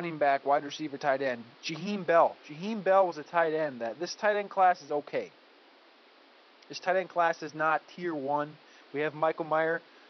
back, wide receiver, tight end. Jaheim Bell. Jaheim Bell was a tight end that this tight end class is okay. This tight end class is not tier one. We have Michael Mayer,